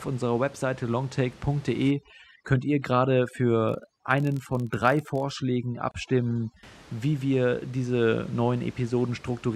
unserer Webseite longtake.de. Könnt ihr gerade für einen von drei Vorschlägen abstimmen, wie wir diese neuen Episoden strukturieren